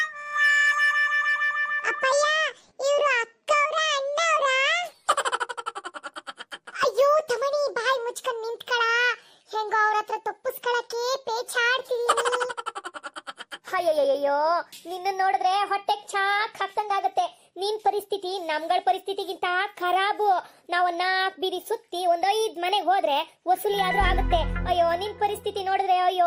ಮಾತ್ರ ತಪ್ಪಿಸ್ಕೊಳಕ್ಕೆ ಪೇಚಾಡ್ತೀನಿ ಅಯ್ಯಯ್ಯಯ್ಯೋ ನಿನ್ನ ನೋಡಿದ್ರೆ ಹೊಟ್ಟೆ ಚಾಕ್ ಹಾಕ್ದಂಗಾಗತ್ತೆ ನಿನ್ ಪರಿಸ್ಥಿತಿ ನಮ್ಗಳ ಪರಿಸ್ಥಿತಿಗಿಂತ ಖರಾಬು ನಾವು ನಾಕ್ ಬೀದಿ ಸುತ್ತಿ ಒಂದ್ ಐದ್ ಮನೆಗೆ ಹೋದ್ರೆ ವಸೂಲಿ ಆದ್ರೂ ಆಗುತ್ತೆ ಅಯ್ಯೋ ನಿನ್ ಪರಿಸ್ಥಿತಿ ನೋಡಿದ್ರೆ ಅಯ್ಯೋ